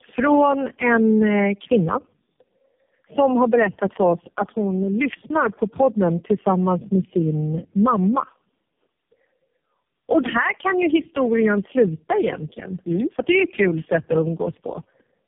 från en eh, kvinna som har berättat för oss att hon lyssnar på podden tillsammans med sin mamma. Och här kan ju historien sluta egentligen, mm. för det är ju ett kul sätt att umgås på.